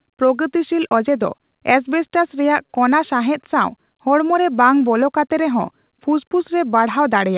ᱯᱨᱚᱜᱚᱛᱤᱥᱤᱞ ᱚᱡᱮ ᱫᱚ ᱮᱥᱵᱮᱥᱴᱟᱥ ᱨᱮᱭᱟᱜ ᱠᱚᱱᱟ ᱥᱟᱦᱮᱸᱫ ᱥᱟᱣ ᱦᱚᱲᱢᱚᱨᱮ ᱵᱟᱝ ᱵᱚᱞᱚ ᱠᱟᱛᱮ ᱨᱮᱦᱚᱸ ᱯᱷᱩᱥᱯᱷᱩᱥ ᱨᱮ ᱵᱟᱲᱦᱟᱣ ᱫᱟᱲᱮᱭᱟᱜᱼᱟ